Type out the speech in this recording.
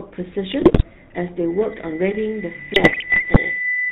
precision as they worked on readying the flag for